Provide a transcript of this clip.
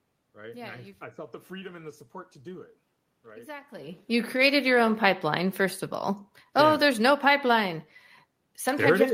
Right. Yeah. I, I, felt the freedom and the support to do it. Right. Exactly. You created your own pipeline, first of all. Oh, yeah. there's no pipeline. Sometimes you have,